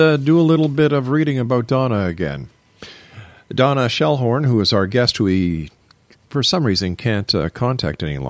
uh, do a little bit of reading about Donna again. Donna Stellhorn, who is our guest, who we for some reason can't uh, contact any